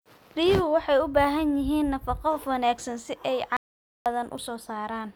Riyuhu waxay u baahan yihiin nafaqo wanaagsan si ay badan u soo saaraan.